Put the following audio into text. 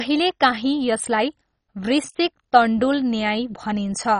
कहिलेकाहीँ यसलाई वृश्चिक तण्डुल न्याय भनिन्छ।